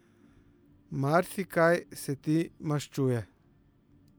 Marsikaj se ti maščuje.